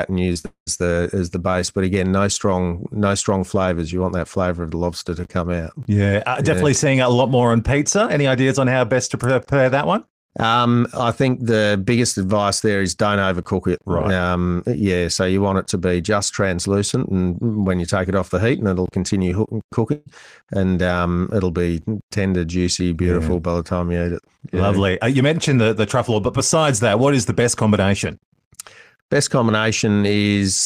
and use as the as the base. But again, no strong no strong flavors. You want that flavor of the lobster to come out. Yeah, uh, definitely yeah. seeing a lot more on pizza. Any ideas on how best to prepare that one? Um, I think the biggest advice there is don't overcook it. Right. Um, yeah. So you want it to be just translucent, and when you take it off the heat, and it'll continue cooking, and um, it'll be tender, juicy, beautiful yeah. by the time you eat it. Lovely. Uh, you mentioned the the truffle, but besides that, what is the best combination? Best combination is,